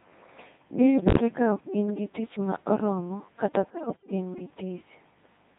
Giyudore ka ok gin gi tich ma oromo kata ka ok gin gi tich.